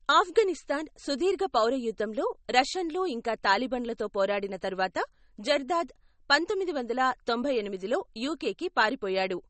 ఆఫ్ఘనిస్తాన్ సుదీర్ఘ పౌర యుద్ధంలో రష్యన్లు ఇంకా తాలిబాన్లతో పోరాడిన తర్వాత జర్దాద్ పంతొమ్మిది వందల తొంభైఎనిమిదిలో యుకెకి పారిపోయాడు.